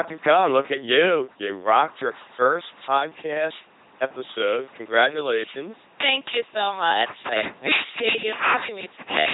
Dr. Cohen, look at you. You rocked your first podcast episode. Congratulations. Thank you so much. I appreciate you having me today.